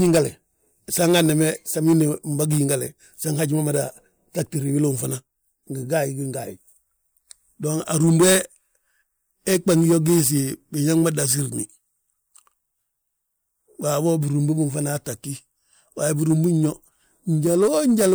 Unyingale, san handembe samindi wi mbagi yingale, san haji ma mada ŧagtiri wili unfana, ngi gaayi ngi gaayi; Dong arúbi he, hegba gi yo giisi, biñaŋ ma dasirini, waabo birúbi binfana taa ggí. Waaye birúbin yo, njaloo njal